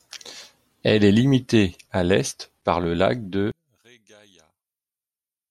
Elle est limitée à l'est par le lac de Reghaïa.